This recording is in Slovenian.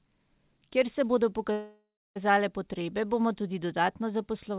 Kjer se bodo pokazale potrebe, bomo tudi dodatno zaposlovali.